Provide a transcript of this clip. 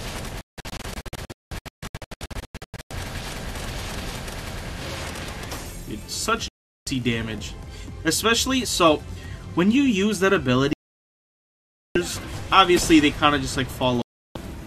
such juicy damage. Especially, so, when you use that ability creatures, obviously they kind of just, like, fall